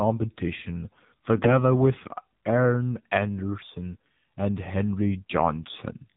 competition, together with Arne Andersson and Henry Jonsson.